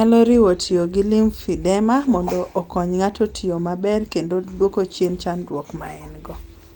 nyalo riwo tiyo gi lymphedema mondo okony ng'ato tiyo maber kendo duoko chien chandruok ma en - go.